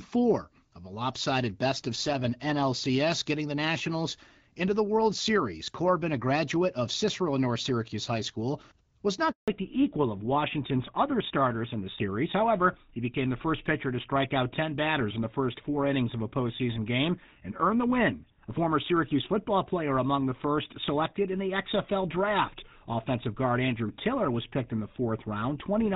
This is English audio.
4 of a lopsided best of seven NLCS, getting the Nationals into the World Series. Corbin, a graduate of Cicero North Syracuse High School, was not quite the equal of Washington's other starters in the series. However, he became the first pitcher to strike out 10 batters in the first four innings of a postseason game and earn the win. A former Syracuse football player among the first selected in the XFL draft. Offensive guard Andrew Tiller was picked in the fourth round, 29th